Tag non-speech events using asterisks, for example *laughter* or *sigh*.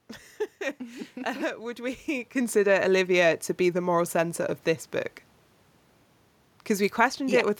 *laughs* *laughs* uh, would we consider Olivia to be the moral centre of this book? because we questioned yeah. it with